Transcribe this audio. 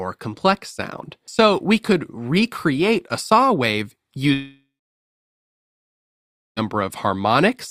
complex sound. So we could recreate a saw wave using number of harmonics